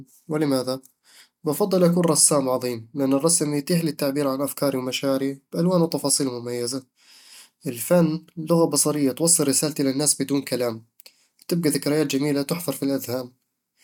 ولماذا؟ بفضّل أكون رسام عظيم، لأن الرسم يتيح لي التعبير عن أفكاري ومشاعري بألوان وتفاصيل مميزة الفن لغة بصرية توصل رسالتي للناس بدون كلام، وتبقى ذكريات جميلة تُحفر في الأذهان